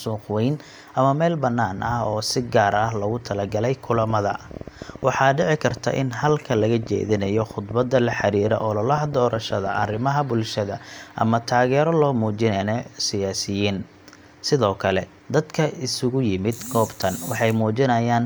suuq weyn, ama meel banaan oo si gaar ah loogu talagalay kulamada. Waxaa dhici karta in halkaa laga jeedinayo khudbado la xiriira ololaha doorashada, arrimaha bulshada, ama taageero loo muujinayo siyaasiyiin. Sidoo kale, dadka isugu yimid goobtan waxay muujinayaan